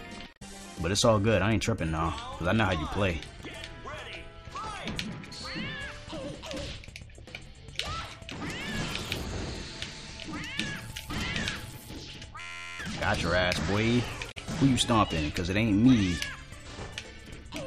But it's all good. I ain't tripping now. Because I know how you play. Got your ass, boy. Who you stomping? Because it ain't me.